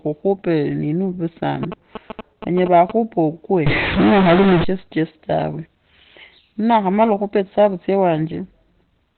okhu khupa enini vuusana, vanyola vaakhupa okwee niwakhandi muhosi chesi tawe mnakhamale khupa tsisuve